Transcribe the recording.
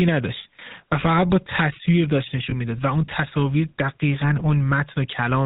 نداشت و فقط با تصویر داشت نشون میداد و اون تصاویر دقیقا اون متن و کلام